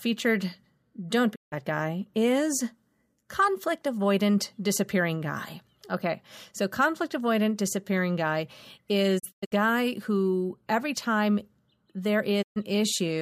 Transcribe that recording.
featured Don't That Guy is conflict avoidant disappearing guy. Okay, so conflict avoidant disappearing guy is the guy who every time there is an issue